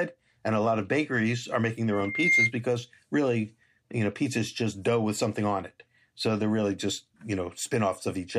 and a lot of bakeries are making their own pizzas because really, you know, pizza's just dough with something on it. So they're really just, you know, spin offs of each